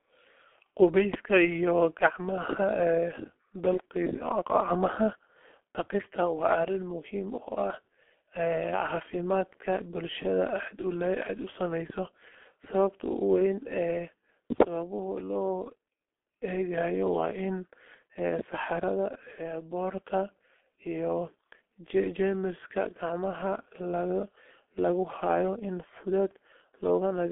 Qubeyska iyo gacmaha dhaqista waa arrin muhiim ah oo caafimaadka bulshada aad u saameeya. Sababta ugu weyn ee sababtaas loo eegayo waa in saxarada, boodhka, iyo jeermiska gacmaha lagu hayo si fudud looga